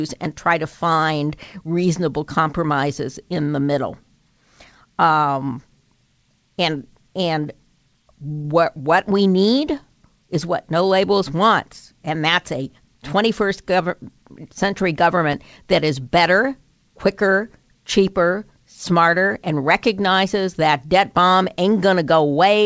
and try to find reasonable compromises in the middle. Um, and and what what we need is what No Labels wants, and that's a 21st gov- century government that is better, quicker, cheaper, smarter and recognizes that debt bomb ain't going to go away